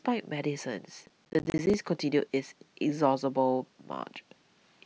despite medicines the disease continued its inexorable march